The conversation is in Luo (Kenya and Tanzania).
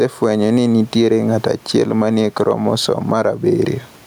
Osefwenyo ni nitie ng’at achiel ma ni e kromosom mar 7.